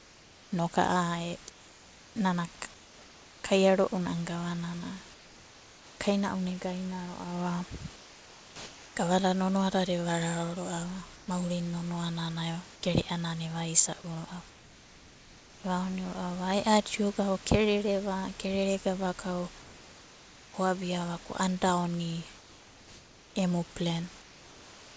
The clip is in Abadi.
Inoku a'a nana kaiaro'una gavanana kaina'una egaine ro'ava, gavada nonoa dada eva raro ro'ava, maurina nonoanana gere'anana eva isa'u ro'ava. Evaoni'u ro'ava ae'adi oga okerereva, kerere gavaka oabiava ko a'ana da oni emu plen,